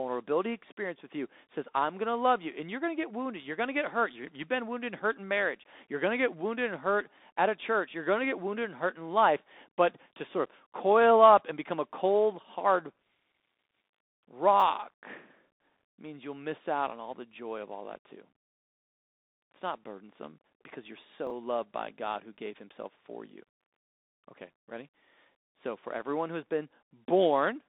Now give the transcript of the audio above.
vulnerability experience with you, says, I'm going to love you. And you're going to get wounded. You're going to get hurt. you have been wounded and hurt in marriage. You're going to get wounded and hurt at a church. You're going to get wounded and hurt in life. But to sort of coil up and become a cold, hard rock means you'll miss out on all the joy of all that too. It's not burdensome because you're so loved by God who gave himself for you. Okay, ready? So, for everyone who has been born